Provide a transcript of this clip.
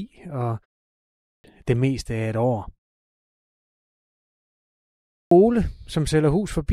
og det meste af et år. Ole, som sælger hus forbi.